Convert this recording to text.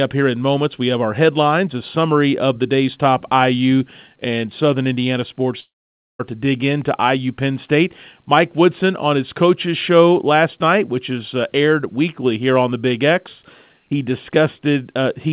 up here in moments. We have our headlines, a summary of the day's top IU and Southern Indiana sports to dig into IU Penn State. Mike Woodson on his coach's show last night, which is uh, aired weekly here on the Big X. He discussed uh,